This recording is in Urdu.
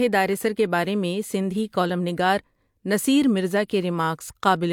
آریسر کے بارے میں سندھی کالم نگار نصیر مرزا کے رمارکس قابل